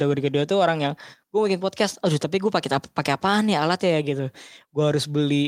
kategori kedua tuh orang yang gue bikin podcast aduh tapi gue pakai pakai apaan nih alatnya ya gitu gue harus beli